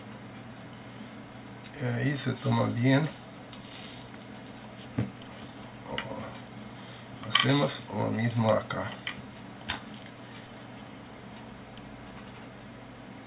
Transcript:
y ahí se toma bien hacemos lo mismo acá